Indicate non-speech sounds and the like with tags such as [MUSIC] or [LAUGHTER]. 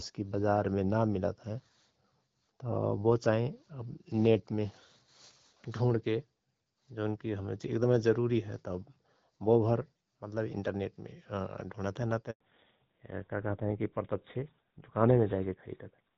बजारमे ना मिलत हयं तओ बो चाहिं नेटमे ढुणके जौनकि हमय एकदमय जरुरी हय तओ बो भर मतलव इन्टरनेट मे [HESITATION] ढुणत हयं । नत का कहत कि प्रतक्ष दुकानयमे जाएके खरिदत ।